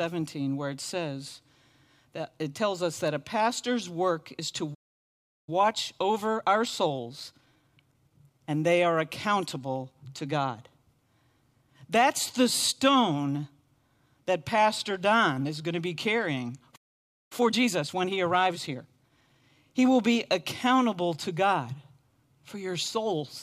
17, where it says, that it tells us that a pastor's work is to watch over our souls and they are accountable to God. That's the stone that Pastor Don is going to be carrying for Jesus when he arrives here. He will be accountable to God for your souls,